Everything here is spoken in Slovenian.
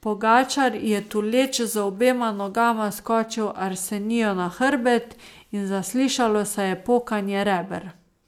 Pogačar je tuleč z obema nogama skočil Arseniju na hrbet, in zaslišalo se je pokanje reber.